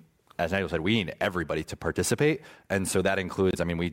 as Nigel said, we need everybody to participate, and so that includes. I mean, we